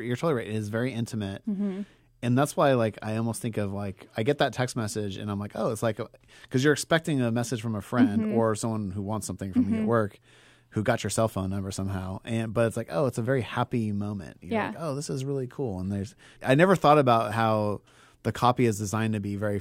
you're totally right. It is very intimate. Mm-hmm. And that's why, like, I almost think of like I get that text message, and I'm like, oh, it's like because you're expecting a message from a friend mm-hmm. or someone who wants something from mm-hmm. you at mm-hmm. work, who got your cell phone number somehow. And but it's like, oh, it's a very happy moment. You're yeah. Like, oh, this is really cool. And there's I never thought about how the copy is designed to be very